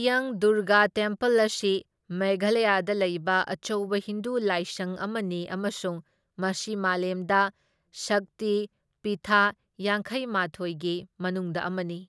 Nartiang Durga temple ꯑꯁꯤ ꯃꯦꯘꯥꯂꯌꯥꯗ ꯂꯩꯕ ꯑꯆꯧꯕ ꯍꯤꯟꯗꯨ ꯂꯥꯏꯁꯪ ꯑꯃꯅꯤ ꯑꯃꯁꯨꯡ ꯃꯁꯤ ꯃꯥꯂꯦꯝꯗ ꯁꯛꯇꯤ ꯄꯤꯊꯥ ꯌꯥꯡꯈꯩꯃꯥꯊꯣꯢꯒꯤ ꯃꯅꯨꯡꯗ ꯑꯃꯅꯤ꯫